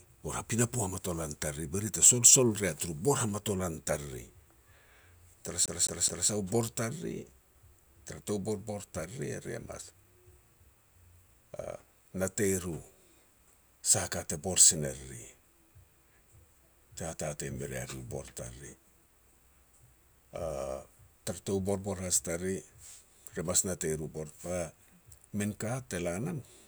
bor ha pinapo hamatolan tariri, be ri te solsol rea taru bor hamatolan tariri. Tara sah, u bor tariri, tara tou borbor tariri, e ri e mas natei ro sah a ka te bor sin e riri, te hatatei me rea ri u borbor tariri. Tara tou borbor has tariri, re mas natei ro bor tar minika te la nam